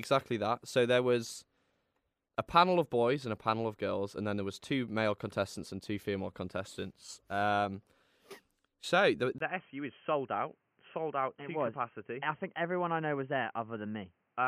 exactly that. So there was a panel of boys and a panel of girls, and then there was two male contestants and two female contestants. Um, so the the SU is sold out, sold out to capacity. I think everyone I know was there other than me.